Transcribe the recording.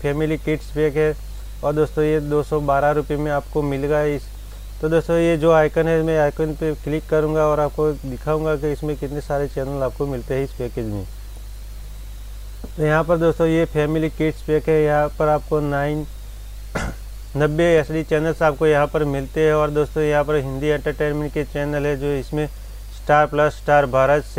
family kits pack है और दोस्तों ये दो सौ में आपको मिलेगा इस तो दोस्तों ये जो आइकन है मैं आइकन पे क्लिक करूँगा और आपको दिखाऊँगा कि इसमें कितने सारे चैनल आपको मिलते हैं इस पैकेज में तो यहाँ पर दोस्तों ये फैमिली किड्स पैक है यहाँ पर आपको नाइन नब्बे एस डी चैनल्स आपको यहाँ पर मिलते हैं और दोस्तों यहाँ पर हिंदी एंटरटेनमेंट के चैनल है जो इसमें स्टार प्लस स्टार भारत